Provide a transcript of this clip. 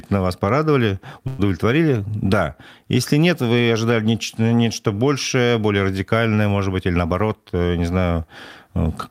вас порадовали, удовлетворили? Да. Если нет, вы ожидали нечто, нечто большее, более радикальное, может быть, или наоборот, э, не знаю, э,